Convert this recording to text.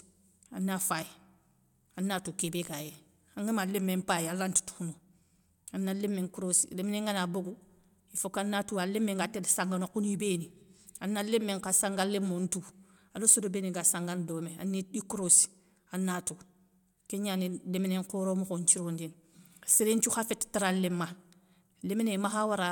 ana fayi, ana tou kébé gayéy. angama lémé mpayi alanti tounou. Ana lémé nkorossi, léminé ngana bogou il fokana touwa alémé nga télé sangue nokhouni béni, ana lémé nkha sangua lémou ntou ado sorobéniga sangana domé ani i korossi ana tou kégnani léminé nkhoro mokho nthirondini, sérén nthiou kha féti tara léma, léminé makha wara